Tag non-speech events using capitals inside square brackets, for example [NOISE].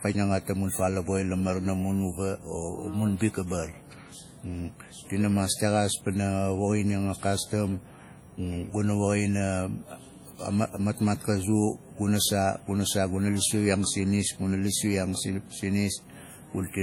ga ren lavaal a boi dina mas gaat pana vuna a maimaai xana maas dador zindia wana a stroi zindia imumuwa xa naaf naambari [HESITATION]